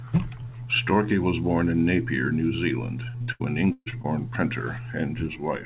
Storkey was born in Napier, New Zealand, to an English-born printer and his wife.